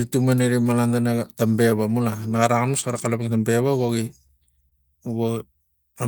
viltumaniri malan tana ta bea mula naxara axamus xara xalapang ta beva vogi vogi